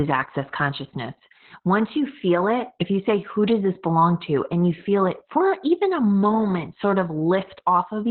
is access consciousness. Once you feel it, if you say, Who does this belong to? and you feel it for even a moment sort of lift off of